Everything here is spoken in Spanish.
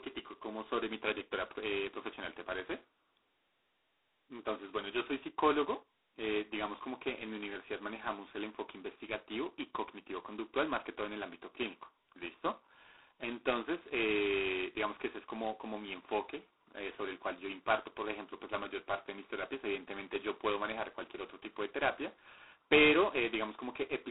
poquitico como sobre mi trayectoria pro- eh, profesional, ¿te parece? Entonces, bueno, yo soy psicólogo. eh, digamos como que en mi universidad manejamos el enfoque investigativo y cognitivo-conductual, más que todo en el ámbito clínico. ¿Listo? Entonces, eh, digamos que ese es como, como mi enfoque eh, sobre el cual yo imparto, por ejemplo, pues la mayor parte de mis terapias. Evidentemente yo puedo manejar cualquier otro tipo de terapia, pero eh, digamos como que